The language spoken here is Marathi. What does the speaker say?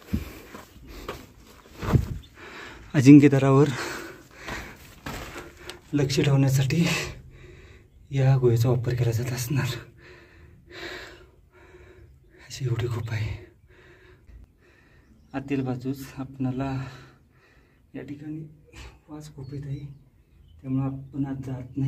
दरावर लक्ष ठेवण्यासाठी या गोळ्याचा वापर केला जात असणार अशी एवढी खूप आहे आतील बाजूच आपणाला या ठिकाणी वास खूप येत आहे त्यामुळं आपण आज जात